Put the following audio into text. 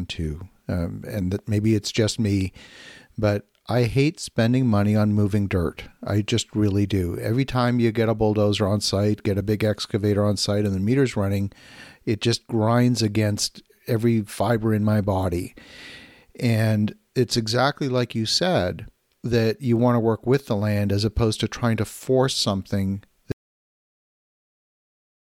to, um, and that maybe it's just me, but I hate spending money on moving dirt. I just really do. Every time you get a bulldozer on site, get a big excavator on site, and the meter's running, it just grinds against every fiber in my body. And it's exactly like you said that you want to work with the land as opposed to trying to force something that Because